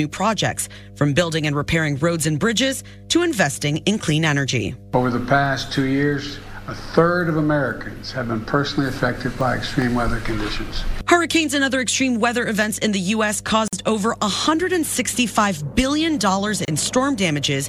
new projects, from building and repairing roads and bridges to investing in clean energy. Over the past two years, a third of Americans have been personally affected by extreme weather conditions. Hurricanes and other extreme weather events in the U.S. caused over $165 billion in storm damages